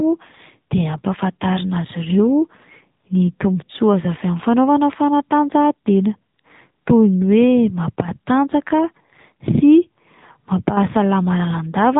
de ampahafantarina azy ireo ny tombontsoa azo avy amin'ny fanaovana fanatanjahantena, toy ny hoe mampatanjaka sy mampahasalama lalandava